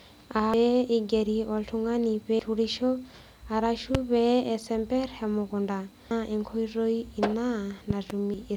aa pee igeri oltung'ani pee eturisho arashu pee esemperr emukunta naa enkoitoi ina natumieki